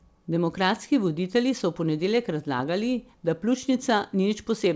Demokratski voditelji so v ponedeljek razlagali, da pljučnica ni nič